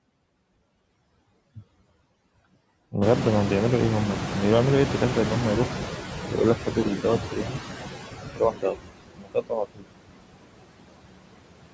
بجد ما بيعملوا ايه هم بيعملوا ايه الدكاترة ان هم يروح ويقول لك خد الدواء الفلاني وتروح تاخده طب ما تاخده على طول